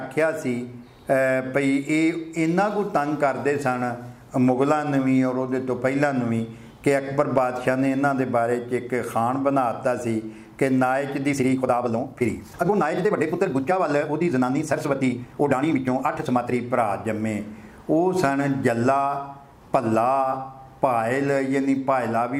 ਆਖਿਆ ਸੀ ਭਈ ਇਹ ਇੰਨਾ ਕੋ ਤੰਗ ਕਰਦੇ ਸਨ ਮੁਗਲਾਂ ਨੂੰ ਵੀ ਔਰ ਉਹਦੇ ਤੋਂ ਪਹਿਲਾਂ ਨੂੰ ਵੀ ਕਿ ਅਕਬਰ ਬਾਦਸ਼ਾਹ ਨੇ ਇਹਨਾਂ ਦੇ ਬਾਰੇ 'ਚ ਇੱਕ ਖਾਨ ਬਣਾਤਾ ਸੀ ਕਿ ਨਾਇਕ ਦੀ ਸ੍ਰੀ ਖੁਦਾ ਵੱਲੋਂ ਫਿਰੀ ਅੱਗੋਂ ਨਾਇਕ ਦੇ ਵੱਡੇ ਪੁੱਤਰ ਬੁੱਚਾ ਵੱਲ ਉਹਦੀ ਜ਼ਨਾਨੀ ਸਰਸਵਤੀ ਉਡਾਣੀ ਵਿੱਚੋਂ ਅੱਠ ਸਮਾਤਰੀ ਭਰਾ ਜੰਮੇ ਉਹ ਸਨ ਜੱਲਾ ਭੱਲਾ ਪਾਇਲ ਯਾਨੀ ਪਾਇਲਾ ਵੀ